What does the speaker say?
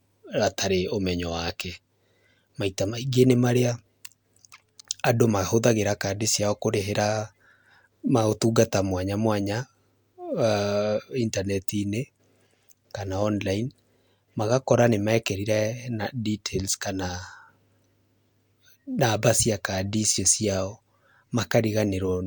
hatarĩ ũmenyo wake, maita maingĩ nĩ marĩa andũ mahũthagĩra kandi ciao kũrĩhĩra maũtungata mwanya mwanya aah intaneti-inĩ kana online magakora nĩmekĩrire details kana namba cia kandi icio cia makariganĩrwo